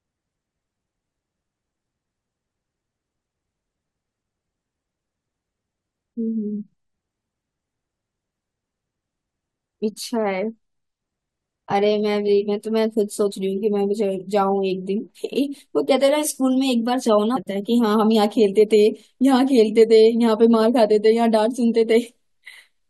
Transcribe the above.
हम्म, अच्छा है अरे मैं भी मैं तो मैं खुद सोच रही हूँ कि मैं भी जा- जाऊँ एक दिन वो कहते हैं ना स्कूल में एक बार जाओ ना जाता है कि हाँ हम यहाँ खेलते थे यहाँ खेलते थे यहाँ पे मार खाते थे यहाँ डांट सुनते थे